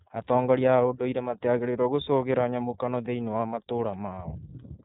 Atongoria a ũndũire matiagĩrĩirũo gũcogera nyamũkano thĩinĩ wa matũra mao